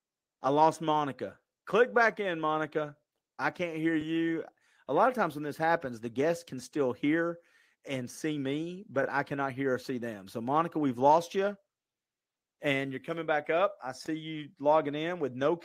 I lost Monica. Click back in, Monica. I can't hear you a lot of times when this happens, the guests can still hear and see me, but I cannot hear or see them. So, Monica, we've lost you and you're coming back up. I see you logging in with no